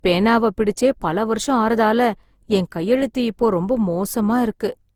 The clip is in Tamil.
பேனாவைப் பிடிச்சே பல வருஷம் ஆறதால என் கையெழுத்து இப்போ ரொம்ப மோசமா இருக்கு.